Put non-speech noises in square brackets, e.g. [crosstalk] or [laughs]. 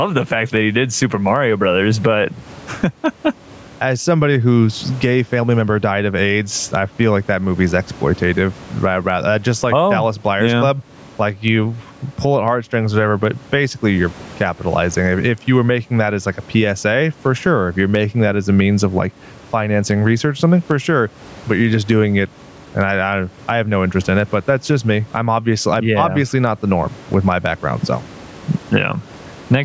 the fact that he did Super Mario Brothers, but. [laughs] As somebody whose gay family member died of AIDS, I feel like that movie's exploitative. Rather, uh, just like oh, Dallas Buyers yeah. Club, like you pull at heartstrings, whatever. But basically, you're capitalizing. If, if you were making that as like a PSA, for sure. If you're making that as a means of like financing research, something for sure. But you're just doing it and I, I, I have no interest in it. But that's just me. I'm obviously I'm yeah. obviously not the norm with my background. So yeah. Next